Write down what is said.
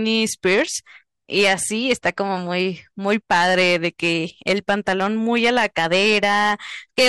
Spears y así está como muy, muy padre de que el pantalón muy a la cadera, que